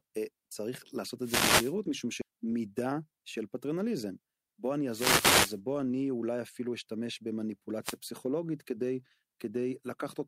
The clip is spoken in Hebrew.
אה, צריך לעשות את זה בזהירות, משום שיש מידה של פטרנליזם. בוא אני אעזור לך, זה בוא אני אולי אפילו אשתמש במניפולציה פסיכולוגית כדי, כדי לקחת